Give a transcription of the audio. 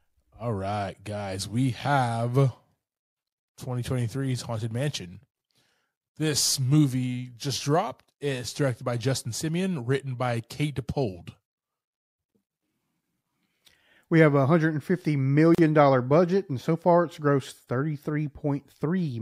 All right, guys, we have 2023's Haunted Mansion. This movie just dropped. It's directed by Justin Simien, written by Kate Dippold. We have a $150 million budget, and so far it's grossed $33.3